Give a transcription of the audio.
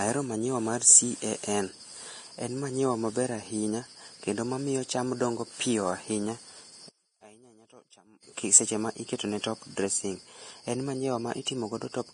Ahero manyiwa mar CAN en manyiwa maber ahinya kendo mamiyo cham dongo piyo ahinya, ahinya ahinya to cham seche ma iketo ne top dressing[c].En manyiwa mitimo nego top